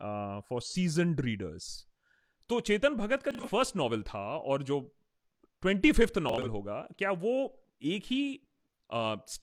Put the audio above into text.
for seasoned readers तो चेतन भगत का जो फर्स्ट नॉवल था और जो ट्वेंटी फिफ्थ नॉवल होगा क्या वो एक ही